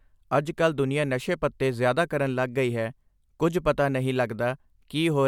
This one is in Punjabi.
ਅੱਜ ਕੱਲ੍ਹ ਦੁਨੀਆ ਨਸ਼ੇ ਪੱਤੇ ਜ਼ਿਆਦਾ ਕਰਨ ਲੱਗ ਗਈ ਹੈ ਕੁਛ ਪਤਾ ਨਹੀਂ ਲੱਗਦਾ ਕੀ ਹੋ